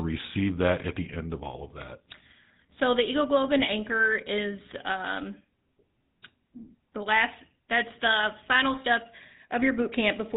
receive that at the end of all of that? So the Eagle Globe and Anchor is um, the last. That's the final step of your boot camp before